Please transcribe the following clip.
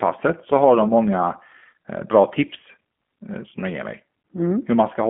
så har de många eh, bra tips eh, som de ger mig. Mm. Hur man ska